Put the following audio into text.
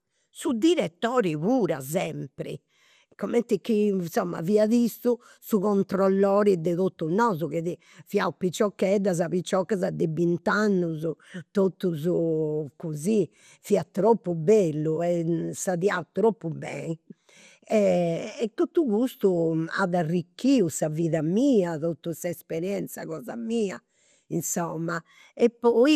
su direttori pura sempri. Cumenti chi insoma, fiat issu su comtrollori de totus nosu, ca fiaus piciocheddas, piciocas de bint'annus, totus così. Fiat tropu bellu, tropu beni. E totu custu at arrichiu sa vida mia, totu s'esperienza cosa mia, insoma. E poi